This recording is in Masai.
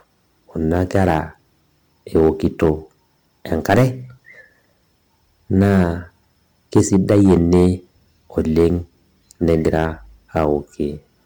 kuna kera eokito enkare, naa kesidai ene oleng negira aokie